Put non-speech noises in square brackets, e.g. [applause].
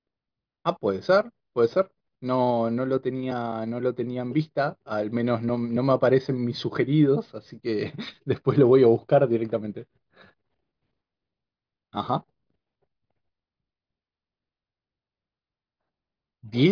Ah, puede ser, puede ser. No, no lo tenía, no lo tenía en vista, al menos no, no me aparecen mis sugeridos, así que [laughs] después lo voy a buscar directamente. Ajá. 10